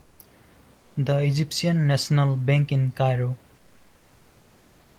The Egyptian National Bank in Cairo.